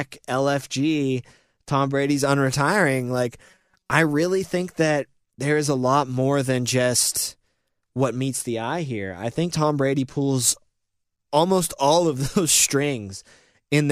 LFG, Tom Brady's unretiring. Like, I really think that there is a lot more than just what meets the eye here. I think Tom Brady pulls almost all of those strings in